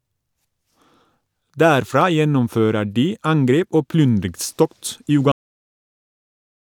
Derfra gjennomfører de angrep og plyndringstokt i